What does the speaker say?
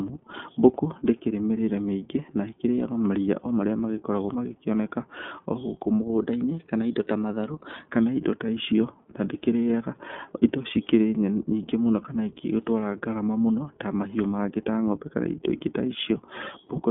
mbũkũ ndĩkĩrĩ mĩrĩre mĩingĩ na ĩkĩrĩaga maria marĩa magĩkoragwo magĩkĩoneka ogũkũ mũgũnda-inĩ kana indo ta matharũ kana indo ta icio na ndikĩrĩaga indo cikĩrĩ nyingĩ mũno kana ingĩgĩtũara ngarama mũno ta mahiũ mangĩ ta ng'ombe kana indo ingĩ ta icio, mbũkũ